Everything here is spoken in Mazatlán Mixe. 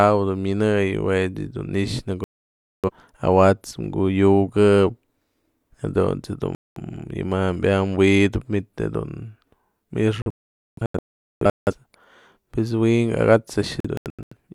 dun minëyën jue ech dun i'ixë në awa'ats mkuyu'ukep jadunt's jedun yamambyän wi'idëp manitë jedun i'ixäp në ko'o jedun yawat'snë pues wink aka'ats a'ax